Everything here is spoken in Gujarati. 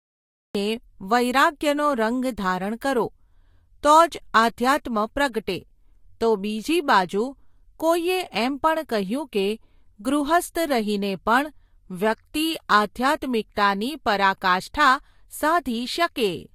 વૈરાગ્યનો રંગ ધારણ કરો, તો જ અઘ્યાત્મ પ્રગટે, તો બીજી બાજુ, કોઈએ એમ પણ કહ્યું કે, ગૃહસ્થ રહીને પણ, વ્યક્તિ આઘ્યાત્મિકતાની પરાકાષ્ઠા સાધી શકે.